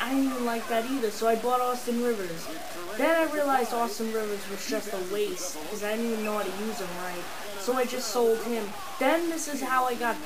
I didn't even like that either, so I bought Austin Rivers. Then I realized Austin Rivers was just a waste, because I didn't even know how to use him right, so I just sold him. Then this is how I got